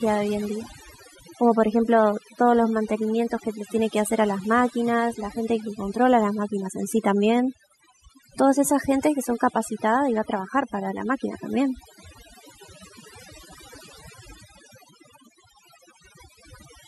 de hoy en día. Como por ejemplo todos los mantenimientos que les tiene que hacer a las máquinas, la gente que controla las máquinas en sí también, todas esas gentes que son capacitadas y va a trabajar para la máquina también.